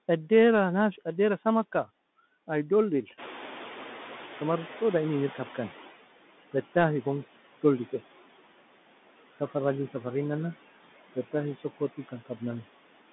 edaira edaira samaka ay dulil, samaroda in ingir kabkan, batahi gon dulikes safara ju safarinana batahi sokotikan kabnamie